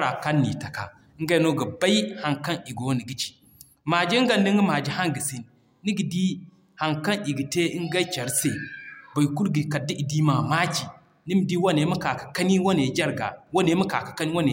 kaŋ ni taka, nga no ga bay haŋ kaŋ i goono ga ci. Maje nga ndinga maje hanga sine, niga di haŋ kaŋ iga te ngey care se nima di wane ma k'a ka kani wane jarga, wane ma k'a ka kani wane